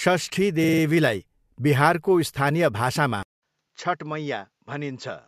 षष्ठी देवीलाई बिहारको स्थानीय भाषामा छठमैया भनिन्छ।